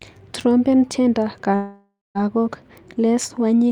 Trompen tyendo lagok, Les Wanyika.